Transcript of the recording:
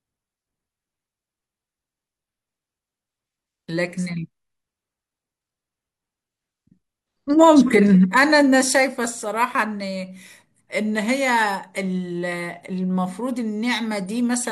لكن بس. ممكن انا انا شايفه الصراحه ان ان هي ال- المفروض النعمه دي مثلا